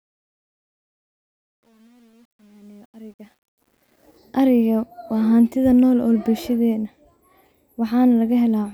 igamuqdo wa meel luguxananeyo ariga. Ariga wa hantida nool ee bulshadena waxan lagahela